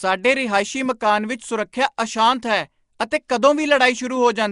ਸਾਡੇ ਰਿਹਾਇਸ਼ੀ ਮਕਾਨ ਵਿੱਚ ਸੁਰੱਖਿਆ ਅਸ਼ਾਂਤ ਹੈ ਅਤੇ ਕਦੋਂ ਵੀ ਲੜਾਈ ਸ਼ੁਰੂ ਹੋ